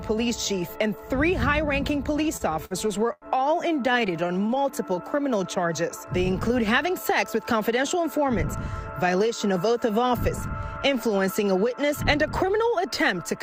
police chief and three high ranking police officers were all indicted on multiple criminal charges. They include having sex with confidential informants, violation of oath of office, influencing a witness, and a criminal attempt to